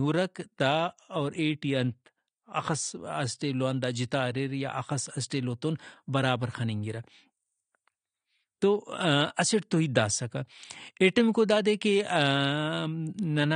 ہُرک دا اور ایٹی انت ہخس اسٹ ایلو آن دا جتا اریر یا اخس اسٹ ایلوتون برابر خننگرہ۔ تو اسٹ تو ہیت دا اسکہ ارٹمیکو دادے کہ ننا